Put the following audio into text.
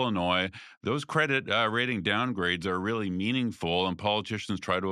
Illinois, those credit uh, rating downgrades are really meaningful and politicians try to